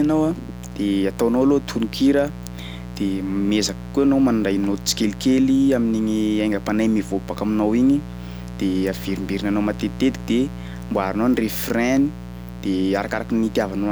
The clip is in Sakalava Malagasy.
ianao a, de ataonao aloha tonon-kira de miezaky koa ianao mandray naoty tsikelikely amin'igny aingam-panahy mivoaky baka aminao igny de averimberinanao matetitetiky de amboarinao ny refrain de arakaraky ny itiavanao